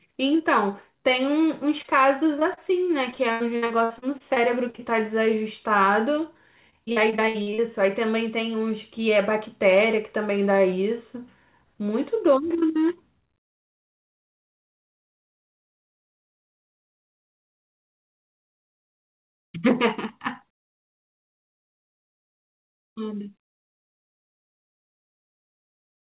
Então, tem um- uns casos assim, né? Que é um negócio no cérebro que tá desajustado e aí dá isso. Aí também tem uns que é bactéria que também dá isso. Muito doido.